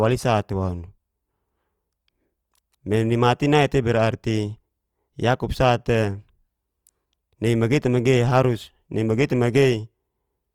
sa'te walu, me nimata'i nai tei, yakup sa'te nei magei te magei harus